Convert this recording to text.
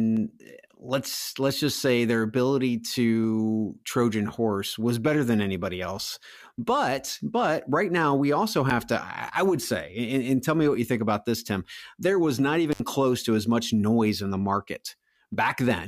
and uh, let's let's just say their ability to trojan horse was better than anybody else but but right now we also have to i would say and, and tell me what you think about this tim there was not even close to as much noise in the market back then